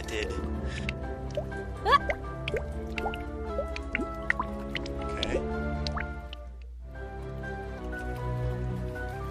did.